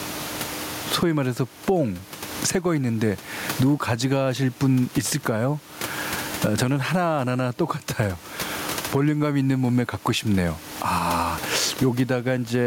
소위 말해서 뽕, 새 거 있는데 누구 가져가실 분 있을까요? 어, 저는 하나하나 똑같아요. 볼륨감 있는 몸매 갖고 싶네요. 아, 여기다가 이제